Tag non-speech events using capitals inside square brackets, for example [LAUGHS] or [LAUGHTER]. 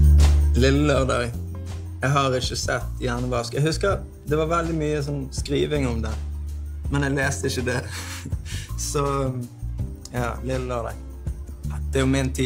Lille lørdag. Jeg har ikke sett Hjernevask. Jeg husker det var veldig mye sånn skriving om det, men jeg leste ikke det. [LAUGHS] Så ja, Lille lørdag. Det er jo min tid